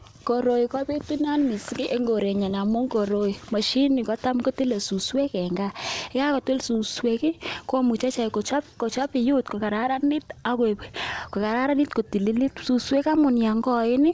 Koroi kobitunat mising eng koretnyo amu koroi kotam ketile suswek eng kaa yekakotil suswek komuchi kochop yut kokararanit kotililit suswek angot yokoen